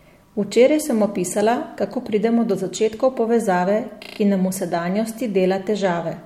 Včeraj sem opisala, kako pridemo do začetkov povezave, ki nam v sedanjosti dela težave.